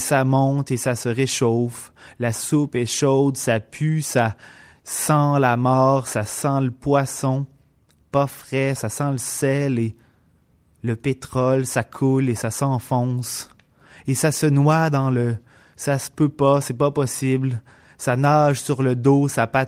ça monte et ça se réchauffe. La soupe est chaude, ça pue, ça sent la mort, ça sent le poisson, pas frais, ça sent le sel et le pétrole, ça coule et ça s'enfonce. Et ça se noie dans le ça se peut pas, c'est pas possible. Ça nage sur le dos, ça